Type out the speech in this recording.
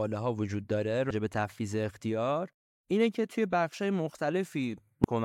ها وجود داره راجع به تفیز اختیار اینه که توی بخش مختلفی کمک